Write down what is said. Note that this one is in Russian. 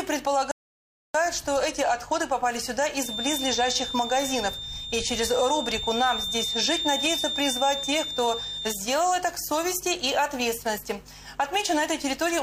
предполагают, что эти отходы попали сюда из близлежащих магазинов. И через рубрику «Нам здесь жить» надеются призвать тех, кто сделал это к совести и ответственности. Отмечу, на этой территории